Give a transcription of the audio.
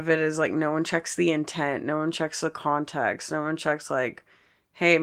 of it is like no one checks the intent, no one checks the context, no one checks like, hey,